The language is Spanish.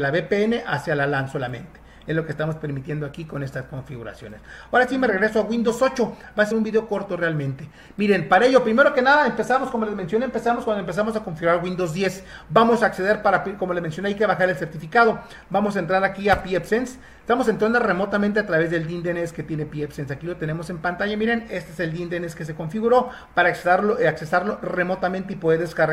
la VPN hacia la LAN solamente es lo que estamos permitiendo aquí con estas configuraciones. Ahora sí me regreso a Windows 8, va a ser un video corto realmente. Miren, para ello, primero que nada, empezamos, como les mencioné, empezamos cuando empezamos a configurar Windows 10. Vamos a acceder para, como les mencioné, hay que bajar el certificado. Vamos a entrar aquí a PFSense. E estamos entrando remotamente a través del DIN DNS e que tiene PFSense. E aquí lo tenemos en pantalla, miren, este es el DIN DNS que se configuró para accederlo eh, accesarlo remotamente y poder descargar